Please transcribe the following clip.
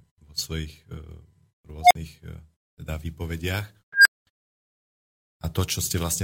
vo svojich e, rôznych e, teda výpovediach. A to, čo ste vlastne